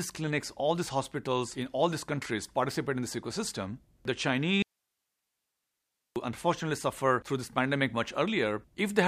these clinics, all these hospitals in all these countries participate in this ecosystem. The Chinese who unfortunately suffer through this pandemic much earlier, if they